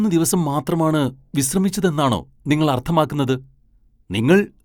ദിവസം മാത്രമാണ് വിശ്രമിച്ചതെന്നാണോ നിങ്ങൾ അർത്ഥമാക്കുന്നത് ? നിങ്ങൾ